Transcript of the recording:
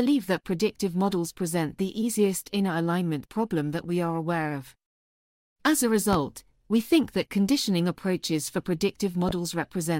believe that predictive models present the easiest inner alignment problem that we are aware of. As a result, we think that conditioning approaches for predictive models represent